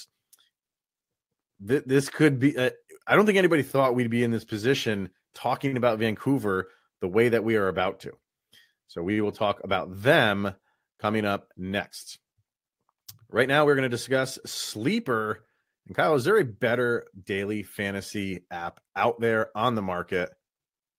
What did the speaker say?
Th- this could be uh, i don't think anybody thought we'd be in this position talking about vancouver the way that we are about to so we will talk about them coming up next Right now, we're going to discuss Sleeper. And Kyle, is there a better daily fantasy app out there on the market